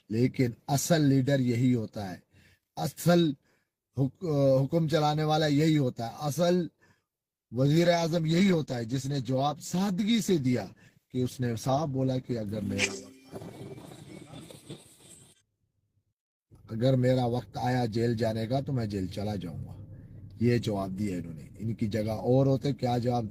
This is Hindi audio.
लेकिन असल लीडर यही होता है असल हुक, हुक्म चलाने वाला यही होता है असल वजीर आजम यही होता है जिसने जवाब सादगी से दिया कि उसने साफ बोला कि अगर मेरा वक्त अगर मेरा वक्त आया जेल जाने का तो मैं जेल चला जाऊंगा ये जवाब दिया इन्होंने इनकी जगह और होते क्या जवाब